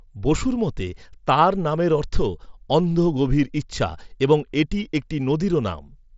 বসুর মতে, তাঁর নামের অর্থ 'অন্ধ গভীর ইচ্ছা' এবং এটি একটি নদীরও নাম।